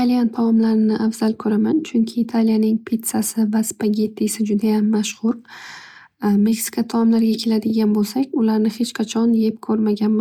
Italiyan taomlarini avzal ko'raman. Chunki italiyaning pitsasi va spagettisi judayam mashhur. Mexika taomlariga keladigan bo'lsak ularni hech qachon yeb ko'rmaganman.